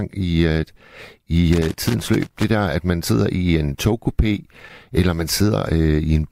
i, øh, i øh, tidens løb. Det der, at man sidder i en togkupé, eller man sidder øh, i en